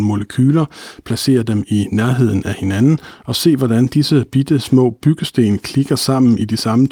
molekyler, placere dem i nærheden af hinanden og se, hvordan disse bitte små byggesten klikker sammen i de samme